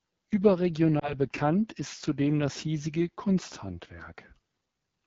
Überregional bekannt ist zudem das hiesige Kunsthandwerk.